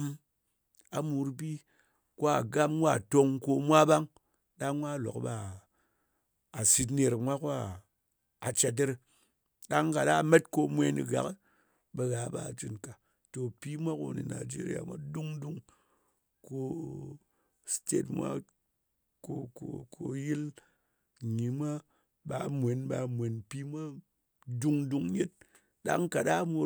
a morbi, kwa a gam mwa, kwa a ton ko mwa ɓang ɗan mwa lok ɓa a sit d ner mwa kwa a cedir ɗan kaɗa a mat ko mwe kɨ gak ɓa hja a cin ka to pi mwa ko nigeria mwa dundung state mwa ko ko yil nyi mwa ɓa a mwen pi mwa dundun gyet. Ɗan ka ɗang a